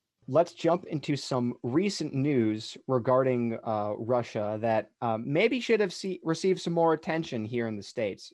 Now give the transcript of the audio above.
let's jump into some recent news regarding uh, Russia that um, maybe should have see- received some more attention here in the States.